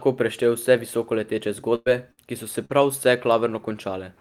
preštel vse visokoleteče zgodbe, ki so se prav vse klavrno končale?